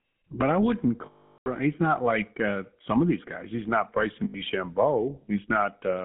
But I wouldn't for. He's not like uh, some of these guys. He's not Bryson DeChambeau. He's not uh,